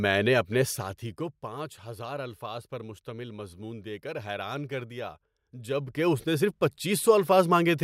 میں نے اپنی ساتھی کو پانچ ہزار الفاظ پر مشتمل مضمون دے کر حیران کر دیا جب کہ اس نے صرف پچیس سو الفاظ مانگے